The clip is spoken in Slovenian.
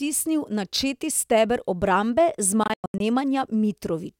stisnil načeti steber obrambe zmajev Nemanja Mitrović.